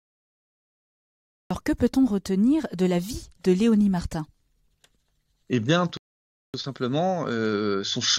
Alors que peut-on retenir de la vie de Léonie Martin eh bien, tout simplement, euh, son